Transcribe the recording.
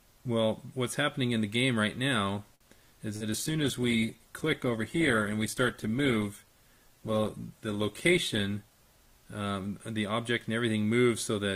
Well, what's happening in the game right now is that as soon as we click over here and we start to move, well, the location, um, the object and everything moves so that